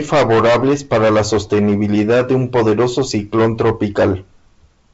favorables para la sostenibilidad de un poderoso ciclón tropical.